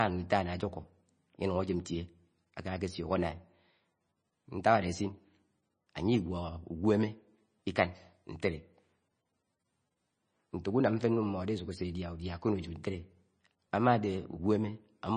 ámánụ ita náh. ágúkọ anye anu ajém ntíe akákésụk ana, ñtak áde asin ańye igwóhó ugwéme ikán ntélé. ntọk unám ñfẹn nsúk m̄mọde esúke ése edia udia ọkọnéjo ñtélé amade ugwéme ammọ